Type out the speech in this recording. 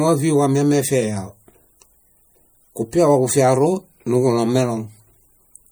Víwãvii wamiamefiayao. Kupiawaġufiaruo nuġulomeloŋ.